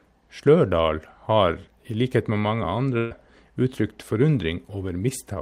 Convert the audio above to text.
Slørdahl har, i likhet med mange andre, uttrykt forundring over mistak